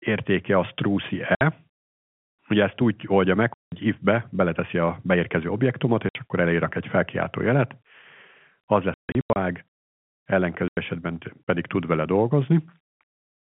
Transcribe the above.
értéke az trúszi-e. Ugye ezt úgy oldja meg, egy if-be beleteszi a beérkező objektumot, és akkor elérak egy felkiáltó jelet. Az lesz a hibaág, ellenkező esetben pedig tud vele dolgozni.